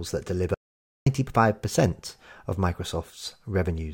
that deliver 95% of Microsoft's revenues.